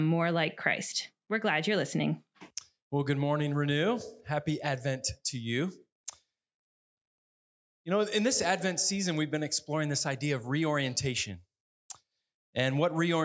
more like Christ. We're glad you're listening. Well, good morning, Renew. Happy Advent to you. You know, in this Advent season, we've been exploring this idea of reorientation and what